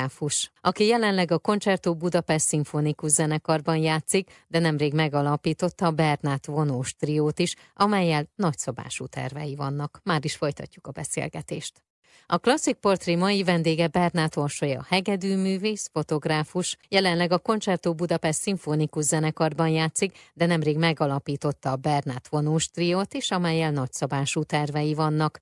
fotográfus, aki jelenleg a Koncertó Budapest Szimfonikus Zenekarban játszik, de nemrég megalapította a Bernát vonós triót is, amelyel nagyszabású tervei vannak. Már is folytatjuk a beszélgetést. A Klasszik Portré mai vendége Bernát Orsolya, hegedűművész, fotográfus, jelenleg a Koncertó Budapest Szimfonikus Zenekarban játszik, de nemrég megalapította a Bernát vonós triót is, amelyel nagyszabású tervei vannak.